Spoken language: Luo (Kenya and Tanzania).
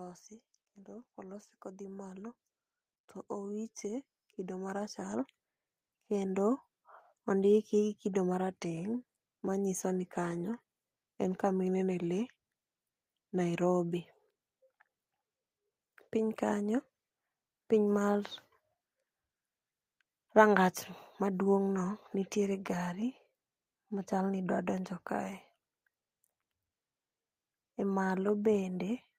molosi kendo olose kodhi malo, to owiche kido marachar kendo ondiki kido marateng' manyiso ni kanyo en kama inene lee Nairobi. Piny kanyo, piny mar rangach maduong'no, nitiere gari machal ni dwa donjo kae,e malo bende